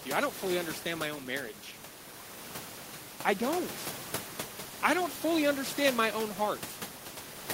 you, I don't fully understand my own marriage. I don't. I don't fully understand my own heart.